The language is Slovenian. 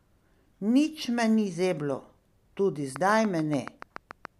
Nič me ni zeblo, tudi zdaj me ne.